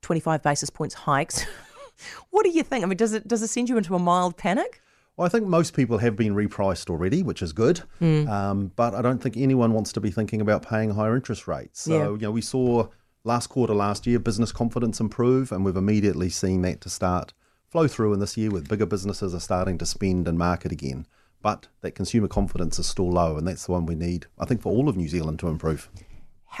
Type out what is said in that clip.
25 basis points hikes, what do you think? I mean, does it does it send you into a mild panic? Well, I think most people have been repriced already, which is good. Mm. Um, but I don't think anyone wants to be thinking about paying higher interest rates. So, yeah. you know, we saw last quarter last year business confidence improve, and we've immediately seen that to start flow through in this year with bigger businesses are starting to spend and market again. But that consumer confidence is still low, and that's the one we need, I think, for all of New Zealand to improve